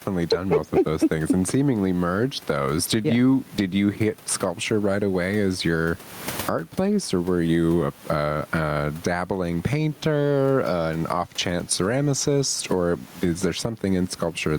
definitely done both of those things and seemingly merged those. Did yeah. you did you hit sculpture right away as your art place, or were you a, a, a dabbling painter, uh, an off chance ceramicist, or is there something in sculpture